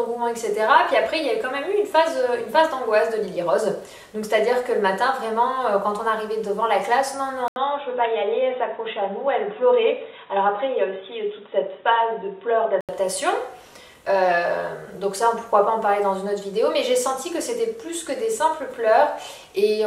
d'engouement, etc. Puis après, il y a quand même eu une phase, une phase d'angoisse de Lily Rose. Donc c'est-à-dire que le matin, vraiment, euh, quand on arrivait devant la classe, non, non, non, je veux pas y aller, elle s'accrochait à nous, elle pleurait. Alors après, il y a aussi euh, toute cette phase de pleurs d'adaptation. donc ça, on pourra pas en parler dans une autre vidéo, mais j'ai senti que c'était plus que des simples pleurs et